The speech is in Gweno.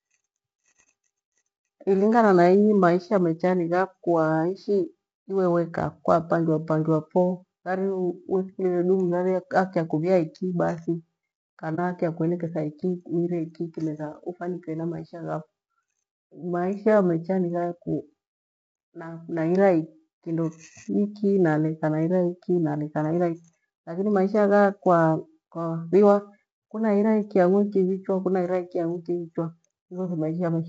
Thigana na inyi maisha ni ghayo kwa ishi iwe weka keapangiwapangiwa tothali nicheoe dumthathi akyakuvia iki bathi kana akyakueleketha iki uire iki kimetha ufanikiwe hena maisha ghafo maishamecha nighaya kunahira kindo hiki naleka nahira hiki naleka naira hiki lakini maisha ghaya kwa viwa kunaira iki ang'u nikivichwa kunaira iki ang'u nikivivchwa, igho thimaisha